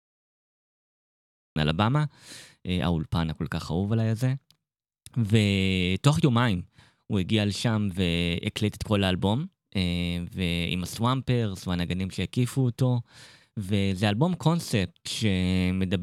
אלבמה, האולפן הכל כך אהוב עליי הזה. ותוך יומיים הוא הגיע לשם והקליט את כל האלבום. אה, ועם הסוואמפרס והנגנים שהקיפו אותו. וזה אלבום קונספט שמדבר